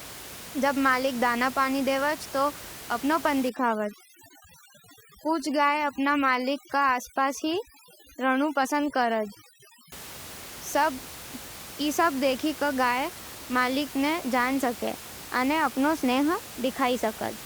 जब मालिक दाना-पानी देवे, तो अपनपन देखावज। कुछ गाय अपन मालिक के आसपास ही रहना पसंद करे। ई सब देखावे की गाय मालिक ने जान सके अने अपन स्नेह देखावज।